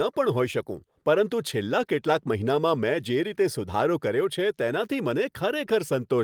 ન પણ હોઈ શકું પરંતુ છેલ્લા કેટલાક મહિનામાં મેં જે રીતે સુધારો કર્યો છે તેનાથી મને ખરેખર સંતોષ